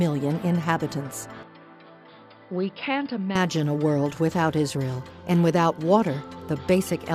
million inhabitants. We can't imagine a world without Israel, and without water, the basic